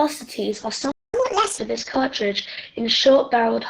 velocities are somewhat less for this cartridge in short-barreled